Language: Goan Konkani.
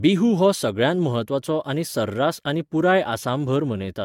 बिहू हो सगळ्यांत म्हत्वाचो आनी सर्रास आनी पुराय आसामभर मनयतात.